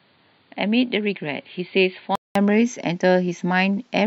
amid the regret he says fond memories enter his mind every